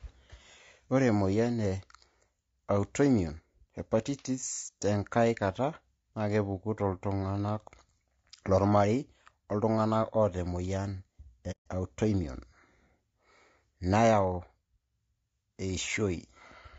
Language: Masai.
Ore emoyian e Autoimmune hepatitis tenkae kata na kepuku toltungana lomarei oltungana oata emoyian autoimmune ,nayau eishoi.